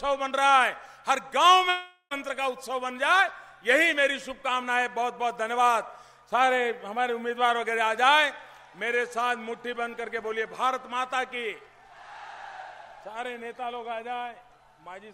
बन रहा है हर गांव लोकतंत्र का उत्सव बन जाए यही मेरी शुभकामनाएं बहुत बहुत धन्यवाद सारे हमारे उम्मीदवार वगैरह आ जाए मेरे साथ मुट्ठी बंद करके बोलिए भारत माता की सारे नेता लोग आ जाए माजी